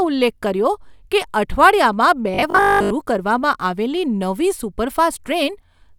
ઉલ્લેખ કર્યો કે અઠવાડિયામાં બે વાર શરૂ કરવામાં આવેલી નવી સુપરફાસ્ટ ટ્રેન